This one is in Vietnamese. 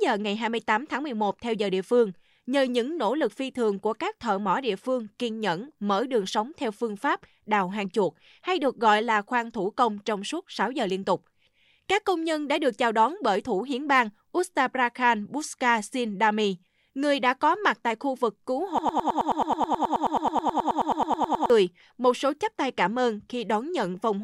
giờ ngày 28 tháng 11 theo giờ địa phương. Nhờ những nỗ lực phi thường của các thợ mỏ địa phương kiên nhẫn mở đường sống theo phương pháp đào hang chuột, hay được gọi là khoan thủ công trong suốt 6 giờ liên tục. Các công nhân đã được chào đón bởi thủ hiến bang Ustabrakhan Buska Sindami, người đã có mặt tại khu vực cứu hộ cười, một số chắp tay cảm ơn khi đón nhận vòng